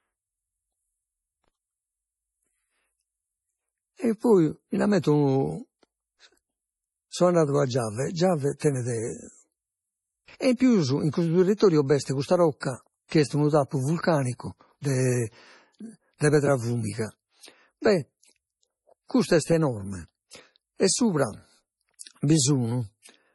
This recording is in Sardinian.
E poi minde ammento so andadu a Giave, Giave tenet, e in pius in cussu territoriu b'est custa rocca chi est unu tappu vulcanicu de de pedra fuliga, beh custa est enorme e subra bi sun